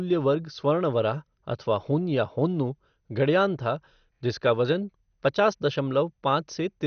मूल्य वर्ग स्वर्ण वराह अथवा हुन या होन्नु, गडयान था जिसका वजन पचास दशमलव पाँछः से